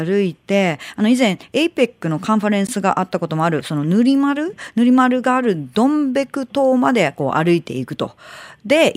歩いて、あの、以前、APEC のカンファレンスがあったこともある、その、ヌリマルヌリマルがあるドンベク島まで、こう、歩いて、いていくとで